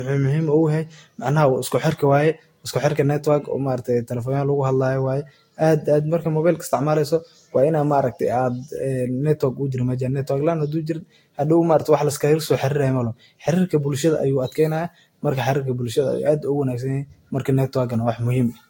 wuxuu muhim ogu yahay, macnaha isku xirka waye, isku xirki network oo talefonaha lugu hadalyo waye aad aad marka mobelka isticmaaleso wa ina ma aragte ad e network ujira mesha hadi network laan hadu jirin hadhow ma aragte wax liskalaso xariray maloho, xarirka bulshada ayu adkeynaya. marka xarirka bulshada ayu aad ogu wanaagsanyehe marka netwagana wax muhim eh